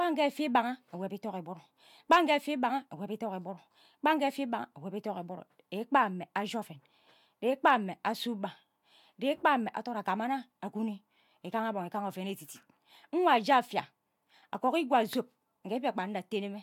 enghe efi i idarga awob idok igburu kpa nke efie idarga awob idok igburu kpu nke efie idanga awob idok igburu ikpa ammo ashi oven ikpa mme abe ugba amme adet ogama nna oguni igaha gbon igaha oven editdit nwo aje afia akogo ikwa zob nghe mbiakpan nna atene mme